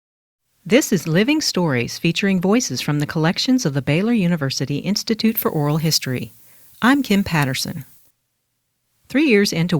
This is Living Stories featuring voices from the collections of the Baylor University Institute for Oral History. I'm Kim Patterson. Three years into